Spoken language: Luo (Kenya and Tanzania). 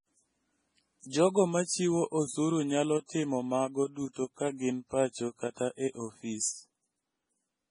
Jogo machiwo osuru nyalo timo mago duto ka gin pacho kata e ofis.